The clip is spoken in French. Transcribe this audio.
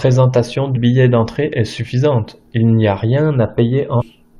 présentation du billet d'entrée est suffisante, il n'y a rien à payer en sus.